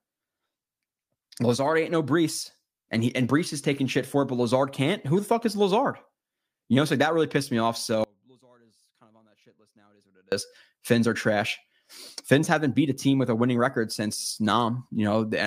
Lazard ain't no Breece, and he and Breece is taking shit for it, but Lazard can't. Who the fuck is Lazard? You know, so that really pissed me off. So is. Fins are trash. Finns haven't beat a team with a winning record since Nam. You know, and